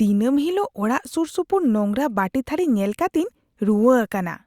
ᱫᱤᱱᱟᱹᱢ ᱦᱤᱞᱳᱜ ᱚᱲᱟᱜ ᱥᱩᱨᱥᱩᱯᱩᱨ ᱱᱚᱝᱨᱟ ᱵᱟᱹᱴᱤᱼᱛᱷᱟᱹᱨᱤ ᱧᱮᱞ ᱠᱟᱛᱮᱧ ᱨᱩᱣᱟ ᱟᱠᱟᱱᱟ ᱾